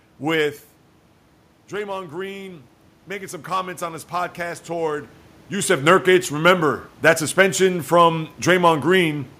with Draymond Green making some comments on his podcast toward Jusuf Nurkic. Remember, that suspension from Draymond Green.